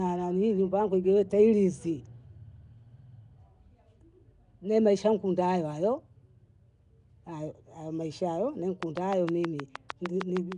na nani hii nyumba yangu ipwe tailizi, me maisha yangu ndo hayo hayo, hayo maisha hayo nikundayo mimi,